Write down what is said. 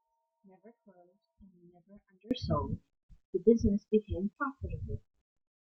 "never closed and never undersold," the business became profitable.